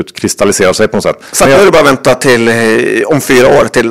utkristalliserar sig på något sätt. Så jag... nu är det bara att vänta till om fyra år till